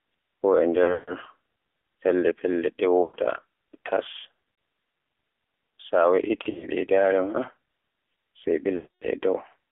ko e nder felle-felle ɗe woɗa tas. Sa we'iti laydare maa sai ɓile e dow,